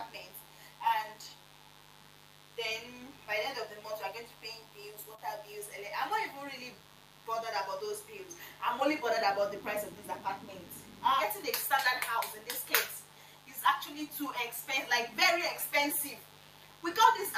apartment and then by the end of the month we are going to pay bills water bills i'm not even really bothered about those bills. I'm only bothered about the price of this apartment. Uh, getting a standard house in this case is actually too expensive, like very expensive. We got this